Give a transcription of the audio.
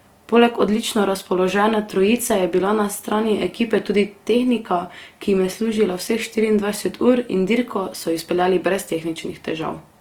Poleg odlično razpoložene trojice je bila na strani ekipe tudi tehnika, ki jim je služila vseh štiriindvajset ur in dirko so izpeljali brez tehničnih težav.